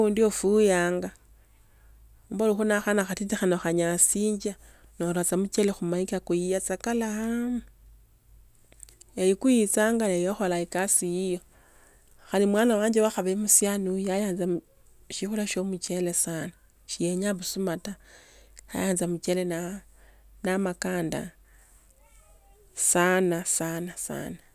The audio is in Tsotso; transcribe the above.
undi ofuyanga, ombora nokha nakhatiti anokhanyasiinje na uraa sa mchele khumaika kuiya sa khalahaa. Ee khuisanga eyo khola ekasi eyo. Khandi mwana wanje musiani yayanza shiphula shi mchele. Sie yenya bhusuma ta. Yayaanza mcheli na na makanda sana sana sana.